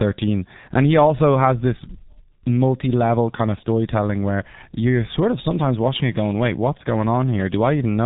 And he also has this multi-level kind of storytelling where you're sort of sometimes watching it going wait what's going on here do i even